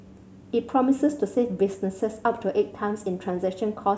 it promises to save businesses up to eight times in transaction costs